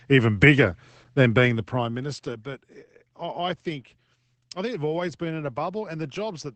even bigger than being the prime minister. But eh, I think. I think they've always been in a bubble, and the jobs that